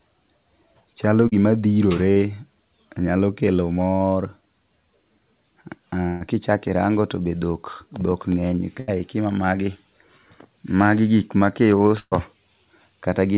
chalo gimadhirore ,nyalo kelo mor . Kichako irango to be dhok ng'eny kae, kiwe magi ,magi gik ma kiuso kata gin